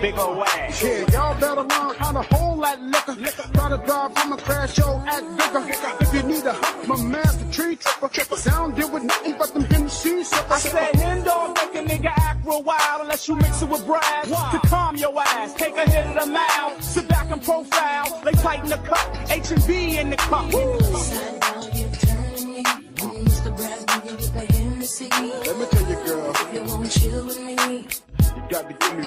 big ol' ass. Yeah, y'all better learn how to hold that liquor. got to drive from a crash, yo, act bigger. If you need a hug, my master tree tripper. Sound deal with nothing but them MC I said, hen dog, make a nigga act real wild unless you mix it with brass. Wow. To calm your ass, take a hit of the mouth. Sit back and profile. They tighten the cup, H and B in the cup. Woo. see. Let me tell you, girl. You wanna chill with me. You got to give me